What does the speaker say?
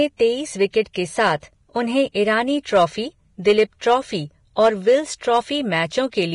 तेईस विकेट के साथ, उन्हें ईरानी ट्रॉफी, दलीप ट्रॉफी और विल्स ट्रॉफी मैचों के